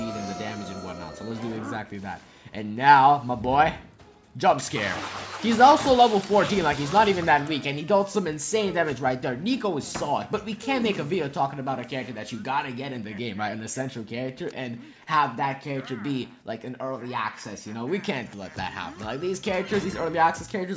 and the damage and whatnot. So let's do exactly that. And now, my boy, jump scare. He's also level 14, like he's not even that weak, and he dealt some insane damage right there. Nico is solid, but we can't make a video talking about a character that you gotta get in the game, right? An essential character, and have that character be like an early access, you know? We can't let that happen. Like these characters, these early access characters